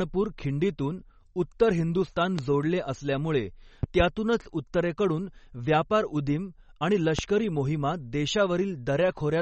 खिंडीतून उत्तर हिंदुस्तान जोडले असल्यामुळे त्यातूनच उत्तरेकडून व्यापारउदीम आणि लष्करी मोहिमा देशावरील दऱ्या खोऱ्यात